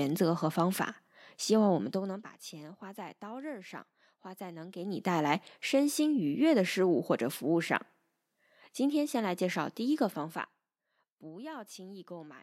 原则和方法。希望我们都能把钱花在刀刃上，花在能给你带来身心愉悦的事物或者服务上。今天先来介绍第一个方法：不要轻易购买